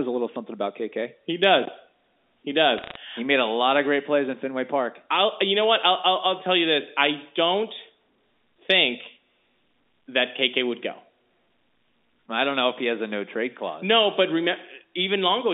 a little something about KK. He does. He does. He made a lot of great plays in Fenway Park. I'll. You know what? I'll. I'll, I'll tell you this. I don't think that KK would go. I don't know if he has a no trade clause. No, but remember, even Longo